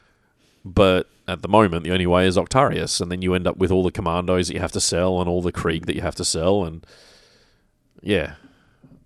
But at the moment, the only way is Octarius, and then you end up with all the commandos that you have to sell and all the Krieg that you have to sell, and yeah,